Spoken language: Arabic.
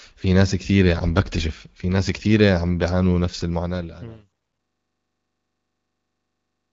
في ناس كثيرة عم بكتشف في ناس كثيرة عم بيعانوا نفس المعاناة اللي أنا م. كنت أعانيها يعني وأنا بدي أي حدا بيسمع